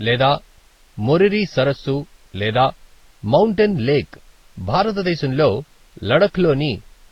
లేదా మోరిరీ సరస్సు లేదా 'మౌంటెన్ లేక్' భారతదేశంలో లడఖ్ లోని